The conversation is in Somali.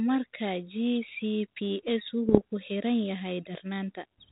Horumarka GCPS wuxuu ku xiran yahay darnaanta.